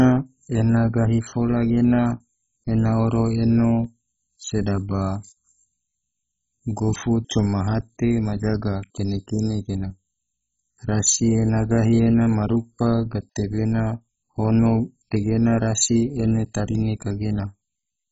ena gahi fola gena ena oro eno sedaba gofu coma hate ma jaga, kene-kene gena, rasi ena gahi ena ma rupa gatebena, ono tegena rasi ene tarine kagena.